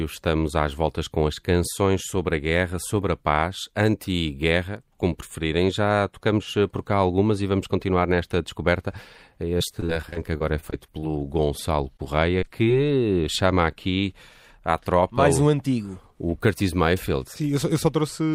estamos às voltas com as canções sobre a guerra, sobre a paz, anti-guerra, como preferirem. Já tocamos eh, por cá algumas e vamos continuar nesta descoberta. Este arranque agora é feito pelo Gonçalo Correia, que chama aqui à tropa. Mais um o, antigo. O Curtis Mayfield. Sim, eu só, eu só trouxe